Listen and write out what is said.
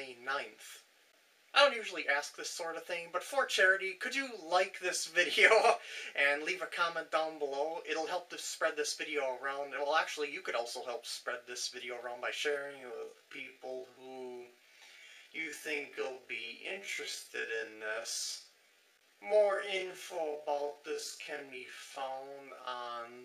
9th. I don't usually ask this sort of thing, but for charity, could you like this video and leave a comment down below? It'll help to spread this video around. Well, actually, you could also help spread this video around by sharing it with people who you think will be interested in this. More info about this can be found on